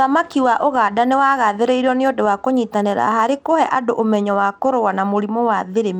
Ũthamaki wa Buganda nĩ wagathĩrĩirio nĩ ũndũ wa kũnyitanĩra harĩ kũhe andũ ũmenyo wa kũrũa na mũrimũ wa